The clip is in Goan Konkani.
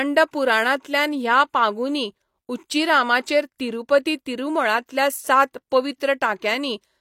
ब्रह्मांडपुराणांतल्यान ह्या पांगुनी उच्चीरामाचेर तिरुपती तिरुमळांतल्या सात पवित्र टांक्यांनी